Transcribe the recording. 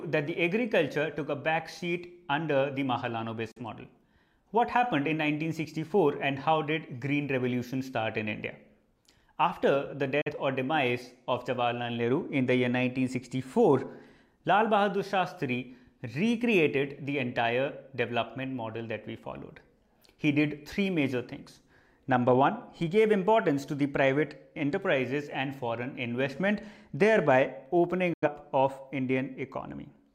that the agriculture took a back seat under the Mahalanobis model. What happened in 1964 and how did Green Revolution start in India? After the death or demise of Jawaharlal Nehru in the year 1964, Lal Bahadur Shastri recreated the entire development model that we followed. He did three major things. Number one, he gave importance to the private enterprises and foreign investment, thereby opening up of Indian economy.